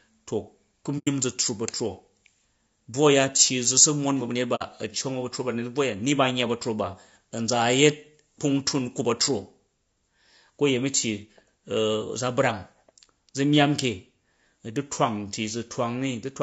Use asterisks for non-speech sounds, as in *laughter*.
to ku̱ myimm za̱ tsuup ba̱tro bwo a̱ya tyyi zu̱ mon ba̱ ba̱nyet a̱ cong ba̱ ba̱tro ba ni ba yya bu̱ ba̱tro, a̱nzan a̱ryet kpung tunkup a̱tro ku̱yemi tyyi *hesitation* a̱ za brang zu̱ myamm ke u̱ du̱twang ti zu̱ twang ni u̱ du̱twang